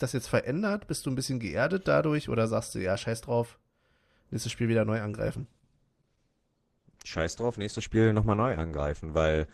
das jetzt verändert? Bist du ein bisschen geerdet dadurch oder sagst du, ja, scheiß drauf, nächstes Spiel wieder neu angreifen? Scheiß drauf, nächstes Spiel nochmal neu angreifen, weil